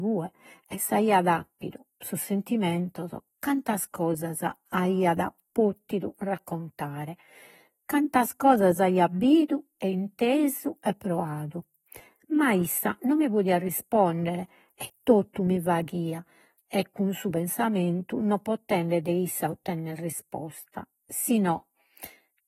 igue e s'aiat sos sentimentos, cantas cosas aiat potidu raccontare. Cantas cosas aiat bidu e intesu e proadu. Ma issa no mi podiat rispondere e totu mi faghiat e cun su pensamentu, no potende de issa ottennere risposta.